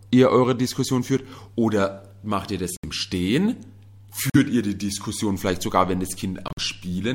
ihr eure Diskussion führt, oder macht ihr das im Stehen? Führt ihr die Diskussion vielleicht sogar, wenn das Kind Spielen